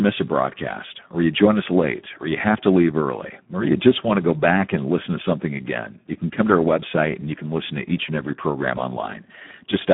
miss a broadcast, or you join us late, or you have to leave early, or you just want to go back and listen to something again, you can come to our website and you can listen to each and every program online. Just stop